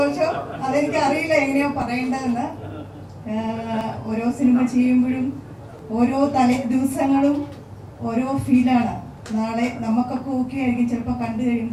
സന്തോഷം അതെനിക്ക് അറിയില്ല എങ്ങനെയാ പറയേണ്ടതെന്ന് ഓരോ സിനിമ ചെയ്യുമ്പോഴും ഓരോ തലേ ദിവസങ്ങളും ഓരോ ഫീലാണ് നാളെ നമുക്കൊക്കെ ഓക്കെ ആയിരിക്കും ചിലപ്പോൾ കണ്ടു കഴിയുമ്പോൾ